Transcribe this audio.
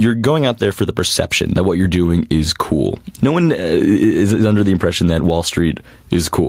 You're going out there for the perception that what you're doing is cool. No one uh, is under the impression that Wall Street is cool.